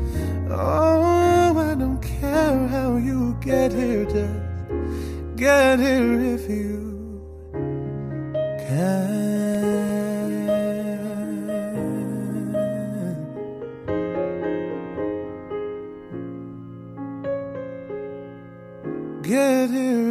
get here just get here if you can get here